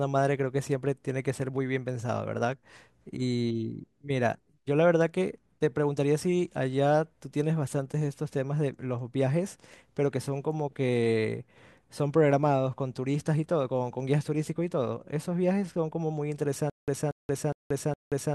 una madre creo que siempre tiene que ser muy bien pensado, ¿verdad? Y mira, yo la verdad que te preguntaría si allá tú tienes bastantes de estos temas de los viajes, pero que son como que son programados con turistas y todo, con, con guías turísticos y todo. Esos viajes son como muy interesantes conocer